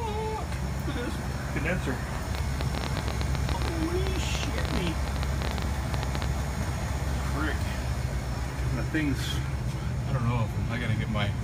Oh, look at this condenser. Holy shit me. Frick. The thing's, I don't know if I gotta get my